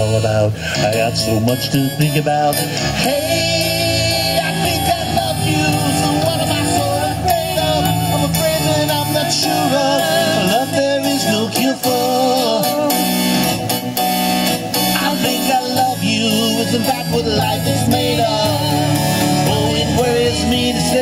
all about. I got so much to think about. Hey, I think I love you. So what am I so afraid of? I'm afraid that I'm not sure of. Love there is no cure for. I think I love you. It's in fact what life is made of. Oh, it worries me to